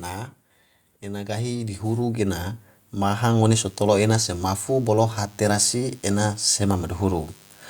gena ena gahi duhuru gena maha ngone so tolo ena se mafu bolo hate rasi ena sema ma duhuru,